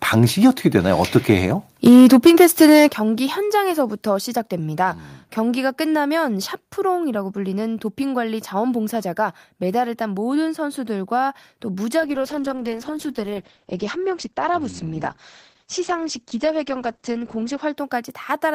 방식이 어떻게 되나요? 어떻게 해요? 이 도핑 테스트는 경기 현장에서부터 시작됩니다. 음. 경기가 끝나면 샤프롱이라고 불리는 도핑 관리 자원봉사자가 메달을 딴 모든 선수들과 또 무작위로 선정된 선수들에게 한 명씩 따라 붙습니다. 음. 시상식, 기자회견 같은 공식 활동까지 다